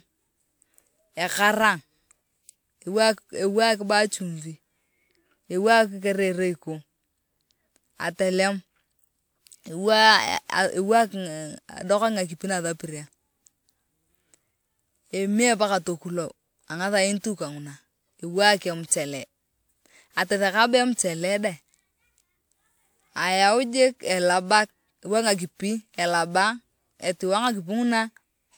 ekarang ewaak boo achumbi ewaak kerai eroyco atolemu ewaak edokak ngakipi kerai nasipiria emie paka tokulou angethain tu kanguna ewaak emchele atotheka bo emchele dae ayau jik elabu ewaak ngakipi elabu etiwa ngakipi nguna.